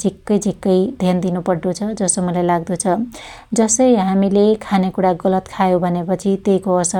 झीक्कै झिक्कै ध्यान दिनु पड्डो छ जसो मुलाई लाग्दो छ। जस्सै हामिले खान्याकुणा गलत खायो भन्यापछी त्यइको असर